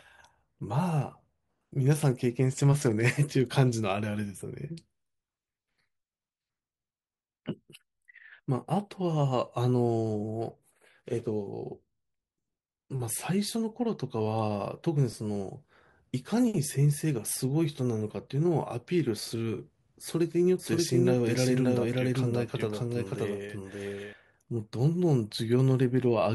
まあ、皆さん経験してますよねっていう感じのあれあれですよね。まあ、あとは、あのーえっと、まあ、最初の頃とかは、特にその、いかに先生がすごい人なのかっていうのをアピールする、それによって信頼を得られるんだっていう考え方だったので、もうどんどん授業のレベルを上